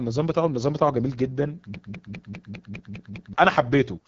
النظام بتاعه النظام بتاعه جميل جدا انا حبيته